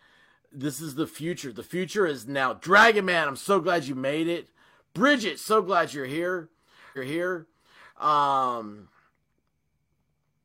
this is the future. The future is now. Dragon Man, I'm so glad you made it. Bridget, so glad you're here. Um,